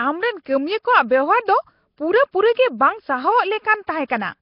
ᱟᱢᱨᱮᱱ ᱠᱟᱹᱢᱤᱭᱟᱹ ᱠᱚᱣᱟᱜ ᱵᱮᱣᱦᱟᱨ ᱫᱚ ᱯᱩᱨᱟᱹᱯᱩᱨᱤ ᱜᱮ ᱵᱟᱝ ᱥᱟᱦᱟᱣᱚᱜ ᱞᱮᱞᱟᱱ ᱛᱟᱦᱮᱸ ᱠᱟᱱᱟ ᱾